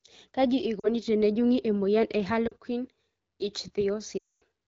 Kaji eikoni tenejungi emoyian e harlequin ichthyosis?